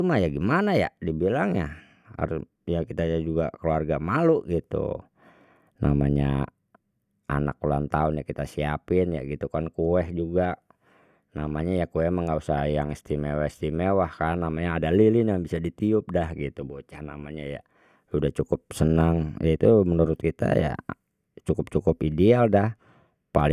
mah gimana ya dibilangnya ya kitanya juga keluarga malu gitu, namanya anak ulang tahun ya kita siapin ya gitu kan kueh juga, namanya ya kue nggak usah yang istimewa istimewah namanya ada lilin yang bisa ditiup dah gitu bocah namanya ya, udah cukup seneng ya itu menurut kita ya cukup cukup ideal dah, paling